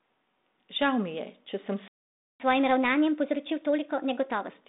Žal mi je, če sem s svojim ravnanjem povzročil toliko negotovosti.